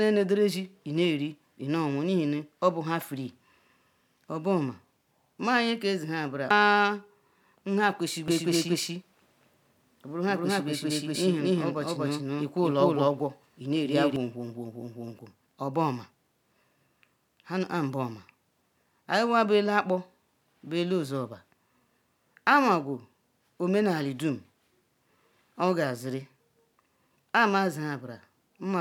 nu ederizi Ineri Inowon Ihenu obunha free obuoma má bunyeke di nbran nha kwesiywukwesi oburu nha kwesigwu-ekwesi Ihe nu obuchi nu ekulaogwu Ineriaya gwo gwo gwo gwo obuoma nha nukpam buoma Iyiwa bu ele Akpor nbu ele ozuoba amagu omenaeli dum kpo kaziri kpa ma zi nbram, nmagu